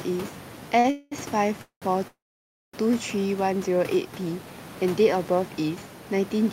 IS S five four two three one Zero eight P and Date of birth IS nineteen